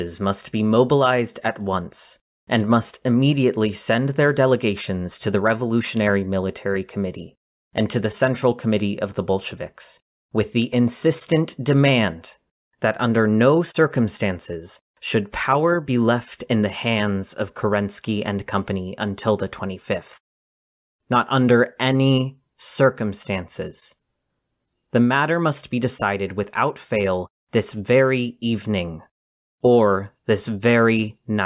must be mobilized at once, and must immediately send their delegations to the Revolutionary Military Committee and to the Central Committee of the Bolsheviks, with the insistent demand that under no circumstances should power be left in the hands of Kerensky and company until the 25th. Not under any circumstances. The matter must be decided without fail this very evening, or this very